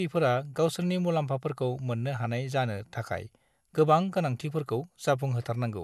गावसोरनि मुलाम्फाफोरखौ मोन्नो हानाय जानो थाखाय गोबां गोनांथिफोरखौ जाफुंहोथारनांगोन।